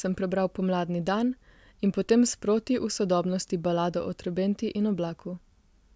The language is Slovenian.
sem prebral Pomladni dan in potem sproti v Sodobnosti Balado o trobenti in oblaku.